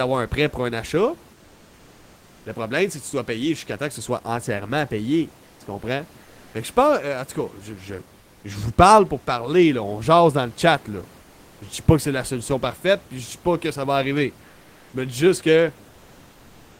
d'avoir un prêt pour un achat, le problème, c'est que tu dois payer jusqu'à temps que ce soit entièrement payé. Tu comprends? Fait que je euh, en tout cas, je, vous parle pour parler, là. On jase dans le chat, là. Je dis pas que c'est la solution parfaite, puis je dis pas que ça va arriver. Je me dis juste que